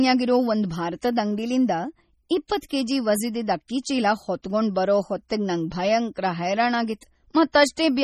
ಮೀಟಿಂಗ್‌ನ್ಯಾಗಿರೋ ಒಂದ್ ಭಾರತದ್ ಅಂಗ್ಡಿಲಿಂದ ‌೨೦ ಕೆ.ಜಿ. ವಜ್ಝಿದಿದ್ ಅಕ್ಕಿ ಚೀಲಾ ಹೊತಗೊಂಡ್‌ ಬರೋ ಹೊತ್ತಿಗ್ ನಂಗ್ ಭಯಂಕ್ರ ಹೈರಾಣಾಗಿತ್ತ್‌ ಮತ್‌ ಅಷ್ಟೇ